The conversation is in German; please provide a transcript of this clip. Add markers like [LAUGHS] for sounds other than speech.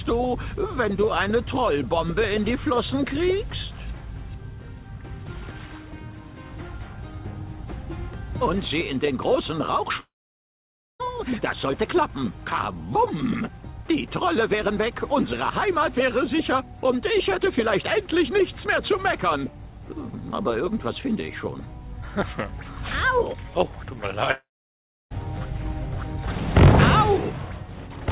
du, wenn du eine Trollbombe in die Flossen kriegst... und sie in den großen Rauchspucker hm? das sollte klappen. Kabum! Die Trolle wären weg, unsere Heimat wäre sicher und ich hätte vielleicht endlich nichts mehr zu meckern. Aber irgendwas finde ich schon. [LAUGHS] Au! Oh, tut mir leid. Au!